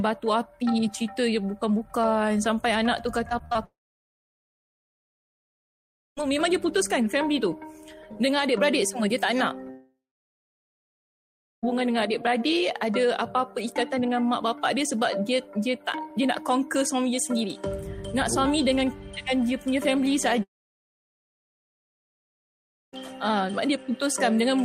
batu api cerita yang bukan-bukan sampai anak tu kata apa semua memang dia putuskan family tu dengan adik-beradik semua dia tak nak hubungan dengan adik-beradik, ada apa-apa ikatan dengan mak bapak dia sebab dia dia tak dia nak conquer suami dia sendiri. Nak suami dengan dengan dia punya family saja. Ah, uh, mak dia putuskan dengan